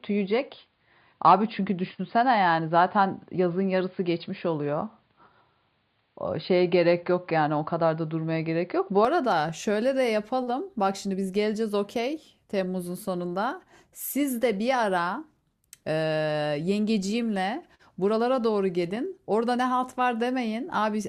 tüyecek. Abi çünkü düşünsene yani zaten yazın yarısı geçmiş oluyor. O şeye gerek yok yani o kadar da durmaya gerek yok. Bu arada şöyle de yapalım. Bak şimdi biz geleceğiz okey Temmuz'un sonunda. Siz de bir ara ee, yengeciğimle buralara doğru gelin. Orada ne halt var demeyin. Abi